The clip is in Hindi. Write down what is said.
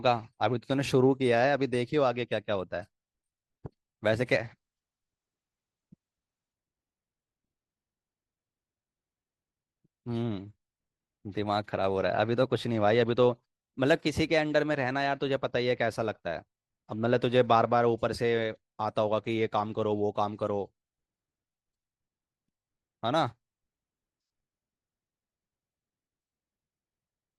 अभी तो तूने शुरू किया है अभी देखियो आगे क्या क्या होता है वैसे क्या हम्म दिमाग खराब हो रहा है अभी तो कुछ नहीं भाई अभी तो मतलब किसी के अंडर में रहना यार तुझे पता ही है कैसा लगता है अब मतलब तुझे बार बार ऊपर से आता होगा कि ये काम करो वो काम करो है ना